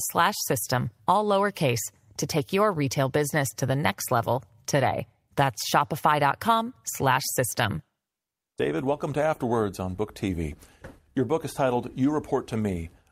all lowercase to take your retail business to the next level today. That's shopify.com/system. David, welcome to Afterwards on Book TV. Your book is titled You Report to Me: